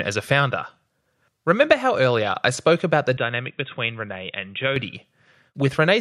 as a founder. Remember how earlier I spoke about the dynamic between Renee and Jody, with Renee's